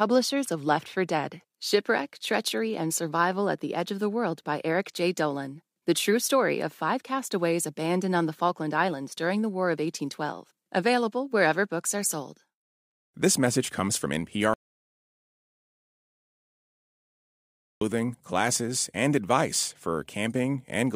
publishers of Left for Dead Shipwreck, Treachery, and Survival at the Edge of the World by Eric J. Dolin. The true story of five castaways abandoned on the Falkland Islands during the War of 1812. Available wherever books are sold. This message comes from NPR clothing, classes, and advice for camping and